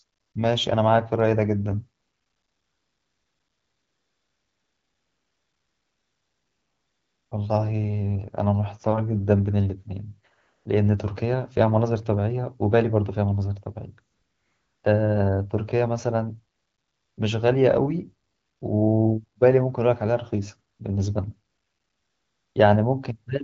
ماشي أنا معاك في الرأي ده جدا والله أنا محتار جدا بين الاتنين لأن تركيا فيها مناظر طبيعية وبالي برضو فيها مناظر طبيعية آه، تركيا مثلا مش غالية قوي وبالي ممكن أقولك عليها رخيصة بالنسبة لنا يعني ممكن